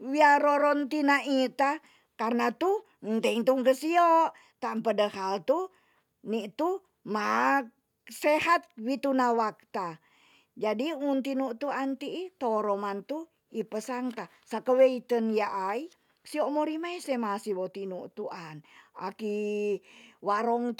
Wia roron tina ita karna tu nteintung ke sio tam pedehal tu nitu ma sehat wi tuna wakta jadi un tinutuan tii toro mantu i pesan ta saka weiten yaai sio mo rimai sema siwo tinutuan aki warong